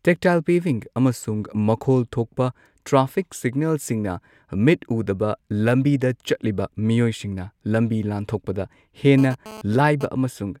tactile paving ꯑꯃꯁꯨꯡ ꯃꯈꯣꯜ ꯊꯣꯛꯄ ꯇ꯭ꯔꯥꯐꯤꯛ ꯁꯤꯒꯅꯦꯜꯁꯤꯡꯅ ꯃꯤꯠ ꯎꯗꯕ ꯂꯝꯕꯤꯗ ꯆꯠꯂꯤꯕ ꯃꯤꯑꯣꯏꯁꯤꯡꯅ ꯂꯝꯕꯤ ꯂꯥꯟꯊꯣꯛꯄꯗ ꯍꯦꯟꯅ ꯂꯥꯢꯕ ꯑꯃꯁꯨꯡ